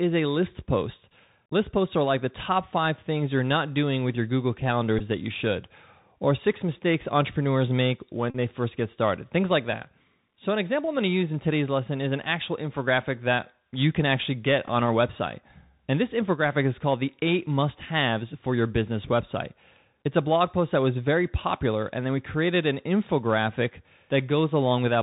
is a list post. List posts are like the top five things you're not doing with your Google calendars that you should, or six mistakes entrepreneurs make when they first get started, things like that. So, an example I'm going to use in today's lesson is an actual infographic that you can actually get on our website. And this infographic is called the eight must haves for your business website. It's a blog post that was very popular, and then we created an infographic that goes along with that